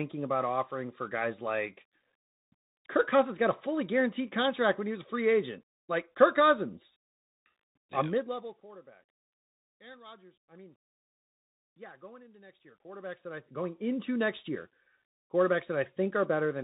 thinking about offering for guys like Kirk Cousins got a fully guaranteed contract when he was a free agent. Like Kirk Cousins, yeah. a mid-level quarterback. Aaron Rodgers, I mean, yeah, going into next year, quarterbacks that I going into next year, quarterbacks that I think are better than